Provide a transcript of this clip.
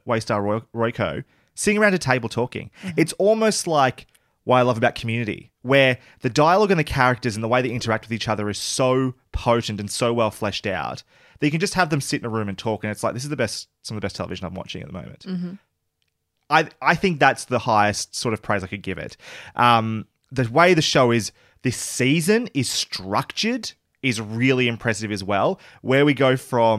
Waystar Roy- Royco sitting around a table talking. Mm-hmm. It's almost like what I love about community, where the dialogue and the characters and the way they interact with each other is so potent and so well fleshed out that you can just have them sit in a room and talk. And it's like, this is the best, some of the best television I'm watching at the moment. Mm-hmm. I, I think that's the highest sort of praise I could give it. Um, the way the show is this season is structured is really impressive as well. Where we go from